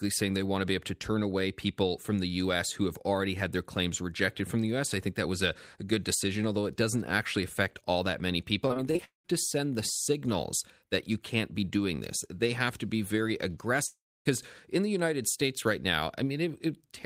saying they want to be able to turn away people from the U.S. who have already had their claims rejected from the U.S. I think that was a, a good decision, although it doesn't actually affect all that many people. I mean, they have to send the signals that you can't be doing this. They have to be very aggressive because in the United States right now, I mean, it, it